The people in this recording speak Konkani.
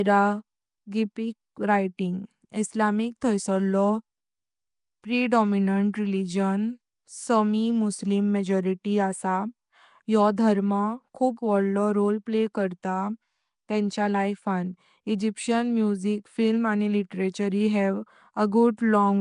हायरोग्लिफिक लिखाणांतून स्पष्ट दिसता। इस्लाम थायसारलो प्रमुख धर्म आसा, जे एक सुन्नी मुस्लिम बहुमत घेऊन आसा। यो धर्म खूप वडलो भूमिका प्ले करता तेंच्या लाइफांत। इजिप्शियन संगीत, फिल्म, आनी साहित्याचो एक लांब